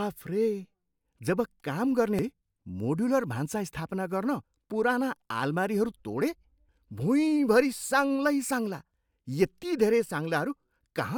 बाफरे! जब काम गर्नेहरूले मोड्युलर भान्सा स्थापना गर्न पुराना आलमारीहरू तोडे, भुँइभरि साङ्गलै साङ्गला! यति धेरै साङ्गलाहरू